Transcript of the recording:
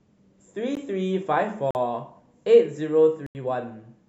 three three five four eight zero three one